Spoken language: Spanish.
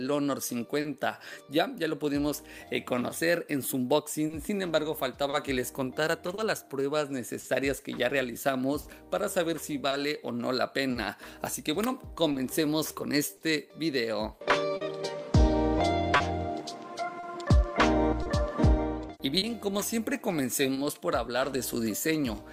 Honor 50. Ya, ya lo pudimos eh, conocer en su unboxing, sin embargo faltaba que les contara todas las pruebas necesarias que ya realizamos para saber si vale o no la pena. Así que bueno, comencemos con este video. Y bien, como siempre comencemos por hablar de su diseño.